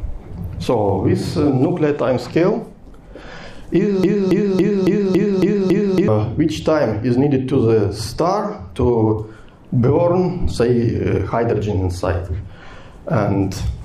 So this uh, nuclear time scale is uh, which time is needed to the star to burn, say, uh, hydrogen inside. And